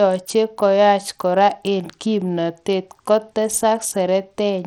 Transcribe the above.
cheyoche koyach kora eng kipnotet, kotesak seretenyin.